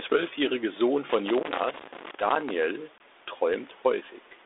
zwölfjährige Sohn von Jonas, Daniel, träumt häufig.